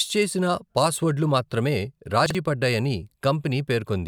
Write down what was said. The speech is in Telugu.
చేసిన పాస్వర్డ్లు మాత్రమే రాజీ పడ్డాయని కంపెనీ పేర్కొంది.